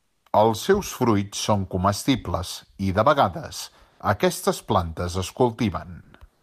Els seus fruits són comestibles i de vegades aquestes plantes es cultiven.